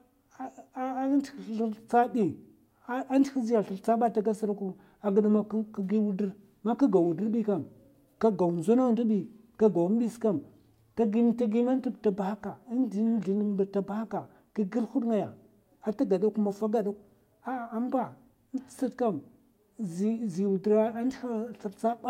agiɓe man ka gi wudar man kagi wudar aèi kam, ka gau ka gi huɓ nga amba ziy wudar andiha zlirtsa